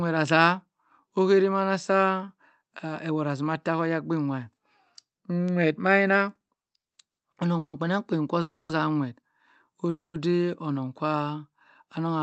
azha ohari mana sa ewhot azhimatah kho ghagbin wha nwhet maina anong kpienang kpien kho za nwhet oddey onong kwa anong